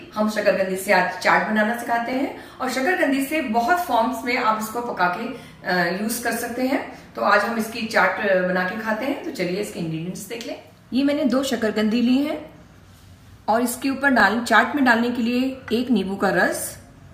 हम शकरकंदी से आज चाट बनाना सिखाते हैं और शकरकंदी से बहुत फॉर्म्स में आप इसको पका के यूज़ कर सकते हैं तो आज हम इसकी चाट बना के खाते हैं तो चलिए इसके इंग्रीडियंट्स देख लें ये मैंने दो शकरकंदी ली हैं और इसके ऊपर डाल चाट में डालने के लिए एक नींबू का रस